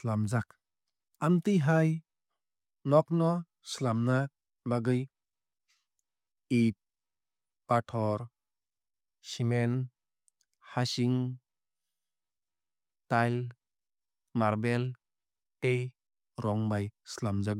swlamjak. Amtwui hai nogno swlamna bagui eet pathor cement hasing tile marble tei rong bai swlamjagui